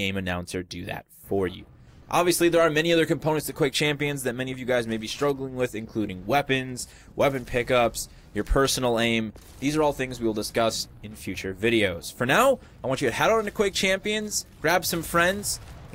game announcer do that for you. Obviously, there are many other components to Quake Champions that many of you guys may be struggling with, including weapons, weapon pickups, your personal aim. These are all things we will discuss in future videos. For now, I want you to head out into Quake Champions, grab some friends. In